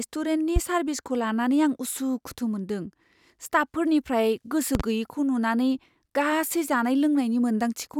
रेस्टुरेन्टनि सारभिसखौ लानानै आं उसुखुथु मोनदों, स्टाफफोरनिफ्राय गोसो गैयैखौ नुनानै गासै जानाय लोंनायनि मोन्दांथिखौनो